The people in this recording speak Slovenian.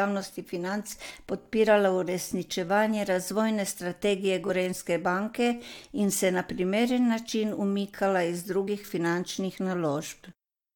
dejavnosti financ podpirala uresničevanje razvojne strategije Gorenjske banke in se na primeren način umikala iz drugih finančnih naložb.